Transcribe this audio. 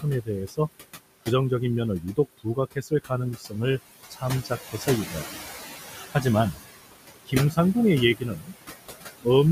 대해서 부정적인 면을 유독 부각했을 가능성을 참작해서 읽어야 합니다. 하지만 김상궁의 얘기는 없는